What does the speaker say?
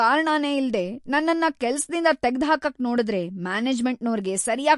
ಕಾರಣನೇ ಇಲ್ದೇ ನನ್ನನ್ನ ಕೆಲ್ಸದಿಂದ ತೆಗ್ದ್‌ಹಾಕಕ್‌ ನೋಡುದ್ರೆ ಮ್ಯಾನೇಜ್ಮೆಂಟ್ನೋರ್ಗೆ ಸರ್ಯಾಗ್‌